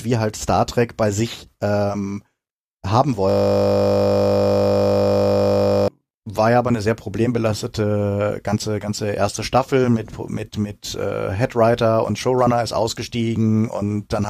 wie halt Star Trek bei sich ähm, haben wollten. war ja aber eine sehr problembelastete ganze ganze erste Staffel mit mit mit äh, Headwriter und Showrunner ist ausgestiegen und dann